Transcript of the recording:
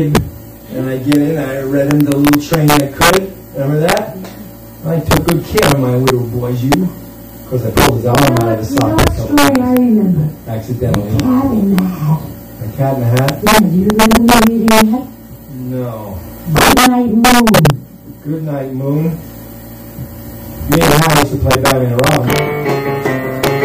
And I get in, I read him the little train that could. Remember that? I took good care of my little boy, you. Because I pulled his arm out of his socket. You know what story I remember? Accidentally. The cat in the hat. The cat in the hat? Yeah, do you remember me reading that? No. Good night, moon. Good night, moon. Me and Howie used to play Batman and Robin.